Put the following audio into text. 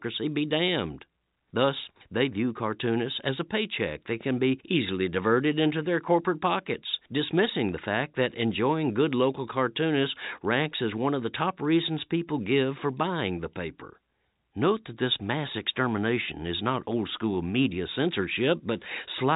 be damned. Thus, they view cartoonists as a paycheck that can be easily diverted into their corporate pockets, dismissing the fact that enjoying good local cartoonists ranks as one of the top reasons people give for buying the paper. Note that this mass extermination is not old school media censorship, but sleight